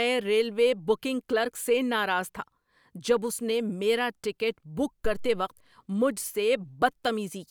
میں railway booking clerk سے ناراض تھا جب اس نے میرا ٹکٹ بک کرتے وقت مجھ سے بدتمیزی